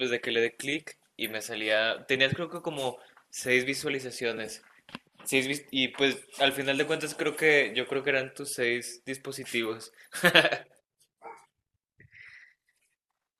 pues de que le dé clic y me salía. Tenías creo que como seis visualizaciones. Seis vis- y pues al final de cuentas creo que. Yo creo que eran tus seis dispositivos.